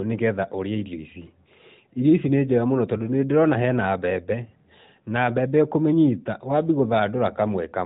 nĩgetha ũrĩe irio ici. Irio ici nĩ njega mũno tondũ nĩ ndĩrona hena mbembe na mbembe ũkũmĩnyita wambie gũthandũra kamwe